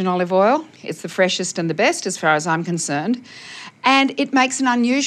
olive oil. It's the freshest and the best as far as I'm concerned. And it makes an unusual